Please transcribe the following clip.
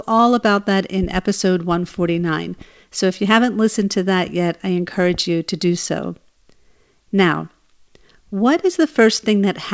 all about that in episode 149. So if you haven't listened to that yet, I encourage you to do so. Now, what is the first thing that